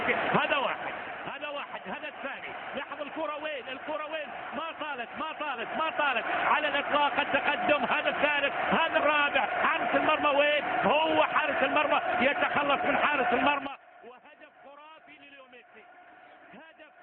ميسي هذا واحد هذا واحد هذا الثاني لاحظ الكرة وين الكرة وين ما طالت ما طالت ما طالت على الإطلاق التقدم هذا الثالث هذا الرابع حارس المرمى وين هو حارس المرمى يتخلص من حارس المرمى وهدف خرافي لليو ميسي هدف